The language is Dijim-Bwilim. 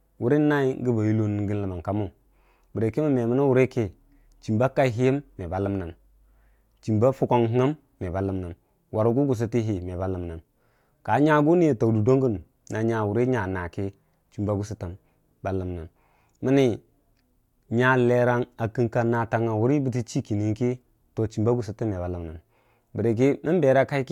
gərə n'wurə nər wurən nai gəba benən nə chimbə ləmmangəm bərəkə məmwe məni wurəkə chimber kaihəyəm meba ləmnən warəgu gusatəhii me ba ləmnən warəgu gusatəhii me ba ləmnən, ka nyagu ni a tau dur dangən mənni nya lerang a kingka wurə bəni chigərə kə to chimba gusətən me ba ləmnəng, bərəka mər bera kai